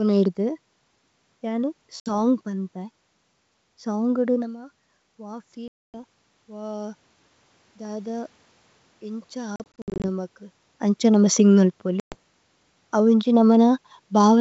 ഇദുഥു യാനു। സോന്ഗ് പന്പേ സോന്ഗ് ഇദു നമ വഹ് ഫീല് വഹ്। ദധ ഏന്ഛ ഹപുന്ദു നമകു ഏന്ഛ നമ സിന്ഗ്। മല്പുലി അവുന്ജി നമ ന ഭവനി